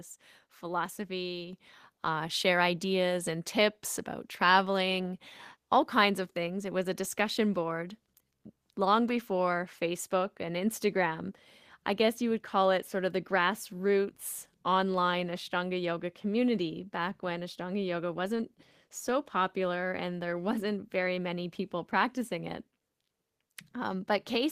philosophy, uh, share ideas and tips about traveling, all kinds of things. It was a discussion board long before Facebook and Instagram I guess you would call it sort of the grassroots online Ashtanga yoga community back when Ashtanga yoga wasn't so popular and there wasn't very many people practicing it. Um, but